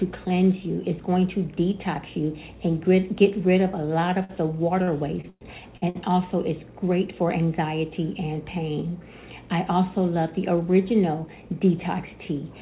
cleanse you, it's going to detox you, and get rid of a lot of the water waste. And also, it's great for anxiety and pain. I also love the original detox tea.